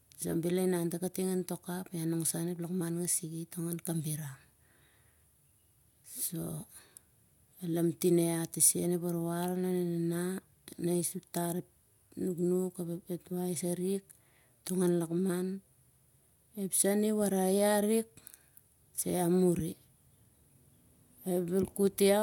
bel a inan kating on tok ap iah anonga on ep lakman ngasik tong an kabiram. el lamtin hat isen ep warwar ane nana na i tar ep nuknuk arik tong an lakman. ep sah ni warai arik iah a muri. el balkut iau,